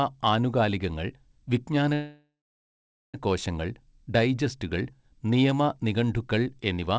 ആനുകാലികങ്ങൾ വിജ്ഞാനകോശങ്ങൾ ഡൈജസ്റ്റുകൾ നിയമ നിഘണ്ടുക്കൾ എന്നിവ